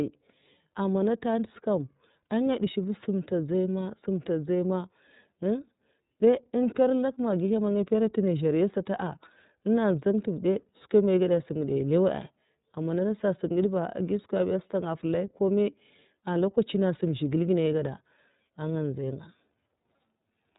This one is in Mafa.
amana ntente sa kam, enga ndesh nva' sam nte ndzey ma- sam nte ndzey ma ghammm dai mper lak maggihi man nga mpera nte nigeria sata nenga ndzan ntuva dey sukweme? Ai gada asam ngide ai lew a amana nasa asam ngide ba agui skwabi nga sata nfelai kome a lokachina asam zhigile ginne ai gada an nga nzey nga.